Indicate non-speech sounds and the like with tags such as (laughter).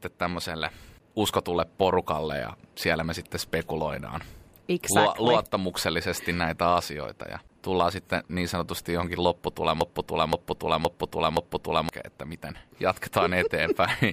tämmöiselle uskotulle porukalle ja siellä me sitten spekuloidaan exactly. lu- luottamuksellisesti näitä asioita ja tullaan sitten niin sanotusti johonkin lopputulemaan kesken, että miten jatketaan (laughs) eteenpäin.